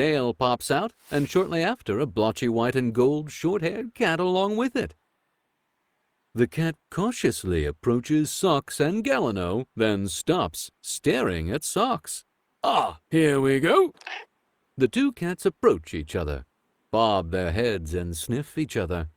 tail pops out, and shortly after, a blotchy white and gold short haired cat along with it. The cat cautiously approaches Socks and Galliano, then stops, staring at Socks. Ah, here we go! The two cats approach each other, bob their heads, and sniff each other.